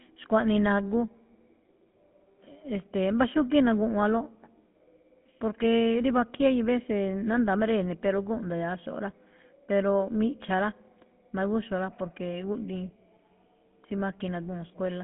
xkuaꞌnii nagú, e̱ste̱e̱ mbá xúgíí naguwanlóꞌ, porque rí vakhíí hay vece nánda̱a̱ má rí e̱ne̱, pero gúnꞌ nda̱ya̱a̱ xu̱ꞌ rá, pero miꞌcha̱ rá, nagúxo̱ rá, porque gúꞌdiin tsí mákiin nagúun skuéla̱.